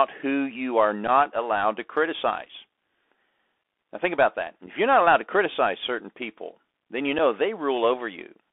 who you are not allowed to criticize now think about that if you're not allowed to criticize certain people then you know they rule over you.